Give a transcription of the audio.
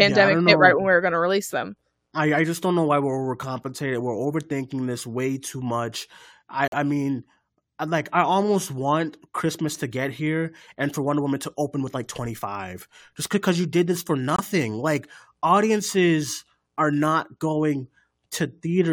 pandemic yeah, hit right when we were going to release them. I, I just don't know why we're overcompensated. We're overthinking this way too much. I, I mean, like I almost want Christmas to get here and for Wonder Woman to open with like 25 just because you did this for nothing. Like audiences are not going to theaters